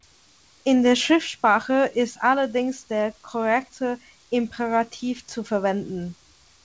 In der Schriftsprache ist allerdings der korrekte Imperativ zu verwenden.